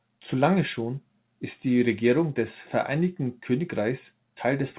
Zu lange schon ist die Regierung des Vereinigten Königreichs Teil des